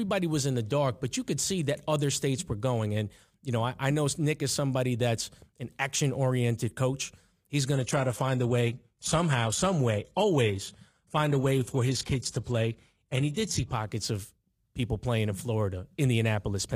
everybody was in the dark, but you could see that other states were going. And you know, I, I know Nick is somebody that's an action oriented coach. He's going to try to find a way somehow, some way, always find a way for his kids to play. And he did see pockets of people playing in Florida, Indianapolis,